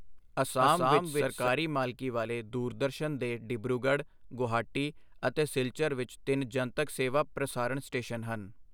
ਅਸਾਮ ਵਿੱਚ ਸਰਕਾਰੀ ਮਾਲਕੀ ਵਾਲੇ ਦੂਰਦਰਸ਼ਨ ਦੇ ਡਿਬਰੂਗੜ੍ਹ, ਗੁਹਾਟੀ ਅਤੇ ਸਿਲਚਰ ਵਿੱਚ ਤਿੰਨ ਜਨਤਕ ਸੇਵਾ ਪ੍ਰਸਾਰਣ ਸਟੇਸ਼ਨ ਹਨ।